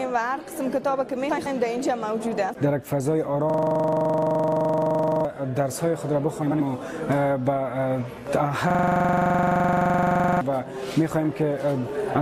و هر قسم کتاب که می خواهیم در اینجا موجود است در فضای آرام جه درس های خود را بخوانیم و با هر و میخواهیم که از